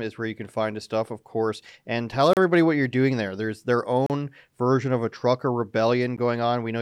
is where you can find his stuff, of course. And tell everybody what you're doing there. There's their own version of a trucker rebellion going on. We know